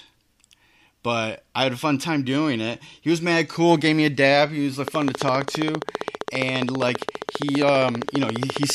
but I had a fun time doing it. He was mad cool. Gave me a dab. He was like fun to talk to, and like he, um, you know, he, he